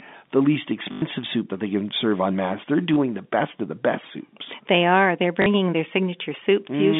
the least expensive soup that they can serve on mass. They're doing the best of the best soups. They are. They're bringing their signature soups mm.